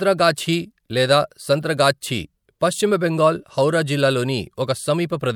సంత్రాగాఛీ లేదా సంత్రాగాచ్చి, పశ్చిమ బెంగాల్, హౌరా జిల్లాలోని ఒక సమీప